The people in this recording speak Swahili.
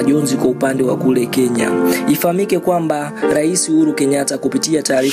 majonzi kwa upande wa kule Kenya. Ifahamike kwamba Rais Uhuru Kenyatta kupitia taarifa